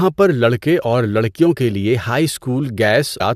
پر لڑکے اور لڑکیوں کے لہے ہائی اسکول گیس سہولیات